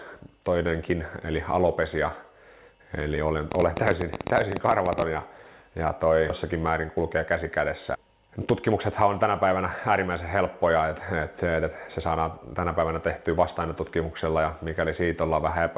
toinenkin, eli alopesia. Eli olen, olen täysin, täysin karvaton ja, ja toi, jossakin määrin kulkee käsi kädessä. Tutkimuksethan on tänä päivänä äärimmäisen helppoja, että et se, et se saadaan tänä päivänä tehtyä tutkimuksella ja mikäli siitä ollaan vähän